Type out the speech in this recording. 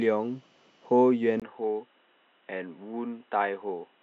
Leong Ho Yuen Hoe and Woon Tai Ho